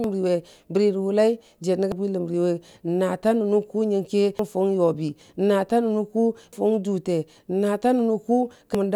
bwiləmriwe bəri rə wulai jiya nənga bwiləmriwe nata nənu kʊ nyənke mən fʊng yʊbi nata nənu kʊ fʊng jʊte nata nənu kʊ